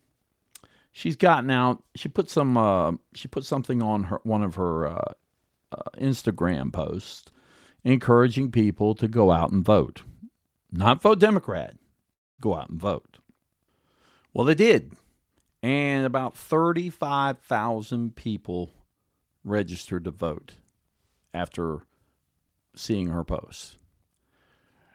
she's gotten out. She put some uh, she put something on her one of her uh, uh, Instagram posts encouraging people to go out and vote. Not vote Democrat, go out and vote. Well, they did. And about 35,000 people registered to vote after seeing her post.